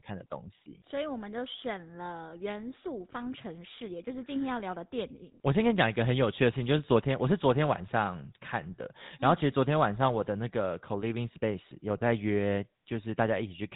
看的东西。所以我们就选了《元素方程式》，也就是。是今天要聊的电影。我先跟你讲一个很有趣的事情，就是昨天我是昨天晚上看的，然后其实昨天晚上我的那个 co living space 有在约。就是大家一起去